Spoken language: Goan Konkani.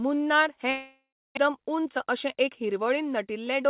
मुन्नार हें एकदम ऊंच अशें एक हिरवळीन नटिल्लें